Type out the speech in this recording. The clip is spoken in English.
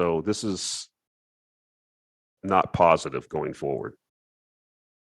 So this is not positive going forward.